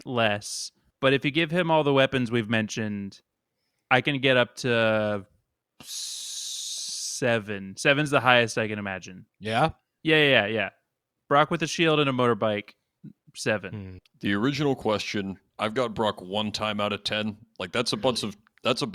less. But if you give him all the weapons we've mentioned, I can get up to seven. Seven's the highest I can imagine. Yeah. Yeah, yeah, yeah. Brock with a shield and a motorbike, seven. Hmm. The original question, I've got Brock one time out of ten. Like that's a bunch of that's a